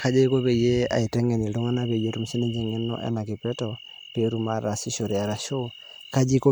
kaji aiko paitengen iltunganak petuum sininje eng'eno enatoki petum atasishore arashu kaji iko